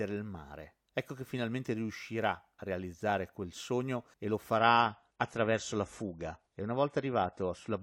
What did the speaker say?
il mare. Ecco che finalmente riuscirà a realizzare quel sogno e lo farà attraverso la fuga e una volta arrivato sulla